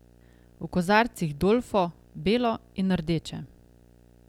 V kozarcih Dolfo, belo in rdeče.